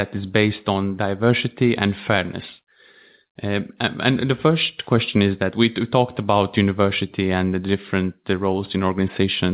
that is based on diversity and fairness. Uh, and the first question is that we, we, talked about university and the different uh, roles in organizations.